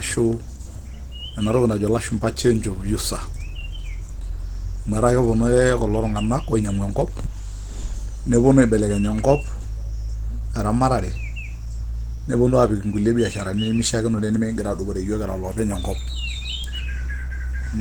arashu ena toki njo ilashumba change of user. Amu etaa epuonu ake kulo tung'anak ainyang'u enkop, nepuonu aibelekeny enkop, eramatare, nepuonu aapik inkulie biasharani nemeishaakinore, nemeking'ira iyiok adupore kira iloopeny enkop.